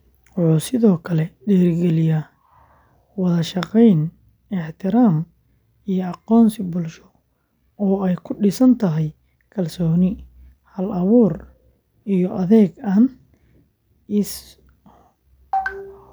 wuxuu sidoo kale dhiirrigeliyaa wada shaqeyn, ixtiraam, iyo aqoonsi bulsho oo ay ku dhisan tahay kalsooni, hal-abuur, iyo adeeg aan is-hoosaysiin